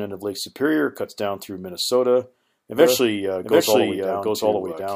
end of Lake Superior, cuts down through Minnesota, eventually goes all the way down to